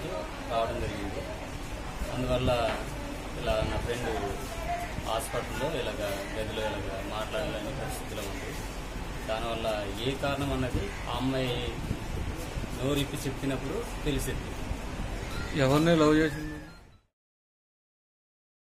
రావడం జరిగింది అందువల్ల ఇలా నా ఫ్రెండ్ హాస్పిటల్లో ఇలాగ గదిలో ఇలాగ మాట్లాడాలని పరిస్థితిలో ఉంది దానివల్ల ఏ కారణం అన్నది ఆ అమ్మాయి నోరిప్పి చెప్పినప్పుడు తెలిసింది ఎవరిని లవ్ చేసింది ఎవరిని లవ్ చేసింది అన్నది